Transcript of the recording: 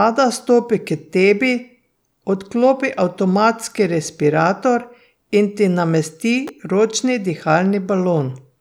Ada stopi k tebi, odklopi avtomatski respirator in ti namesti ročni dihalni balon.